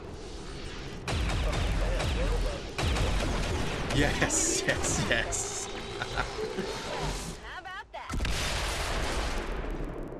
Yes, yes, yes. How about that?